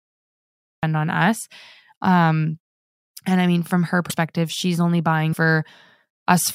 she's spend on us. Um and I mean from her perspective, she's only buying for us